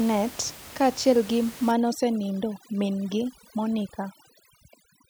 janet kaachiel gi manosenindo min'gi Monika